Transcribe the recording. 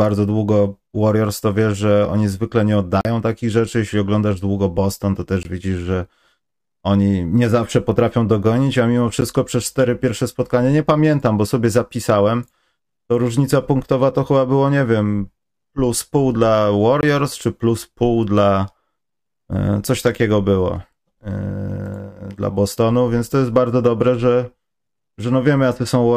bardzo długo Warriors, to wiesz, że oni zwykle nie oddają takich rzeczy. Jeśli oglądasz długo Boston, to też widzisz, że oni nie zawsze potrafią dogonić, a mimo wszystko przez cztery pierwsze spotkania nie pamiętam, bo sobie zapisałem. To różnica punktowa to chyba było, nie wiem, plus pół dla Warriors, czy plus pół dla. E, coś takiego było e, dla Bostonu, więc to jest bardzo dobre, że że no wiemy, jacy są